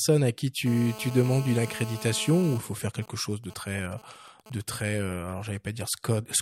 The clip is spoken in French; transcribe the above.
personnes à qui tu, demandes une accréditation ou il faut faire quelque chose de très de très, euh, alors j'allais pas dire